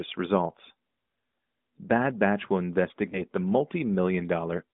results. Bad Batch will investigate the multi million dollar